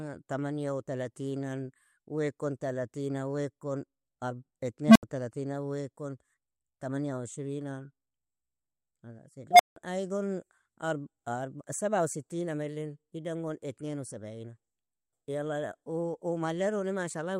تمانية وتلاتين an, weakon تلتين a, weakon ارب اتنين وتلتين, weakon تمنية وعشرين an, khalasili aigon ارب سبعة وستين a melin, iddan gon اتنين وسبعين a, yala uu maliaruni ما شاء الله